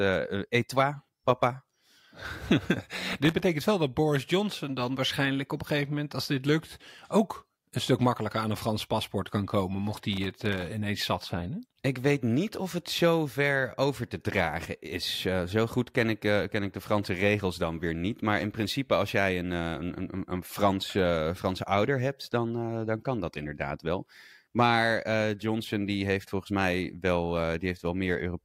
uh, papa, dit betekent wel dat Boris Johnson dan waarschijnlijk op een gegeven moment, als dit lukt, ook een stuk makkelijker aan een Frans paspoort kan komen, mocht hij het eh, ineens zat zijn. Hè? Ik weet niet of het zo ver over te dragen is. Eh, zo goed ken ik, eh, ken ik de Franse regels dan weer niet. Maar in principe, als jij een, een, een, een Frans, Franse ouder hebt, dan, dan kan dat inderdaad wel. Maar Johnson die heeft volgens mij wel, die heeft wel meer